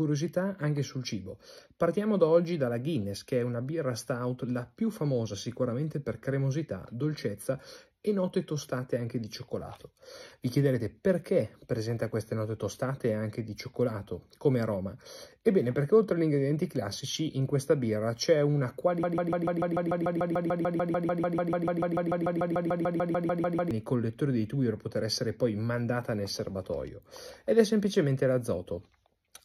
curiosità anche sul cibo. Partiamo da oggi dalla Guinness, che è una birra stout la più famosa sicuramente per cremosità, dolcezza e note tostate anche di cioccolato. Vi chiederete perché presenta queste note tostate anche di cioccolato come aroma? Ebbene, perché oltre agli ingredienti classici in questa birra c'è una qualità nei collettori dei tubi per poter essere poi mandata nel serbatoio ed è semplicemente l'azoto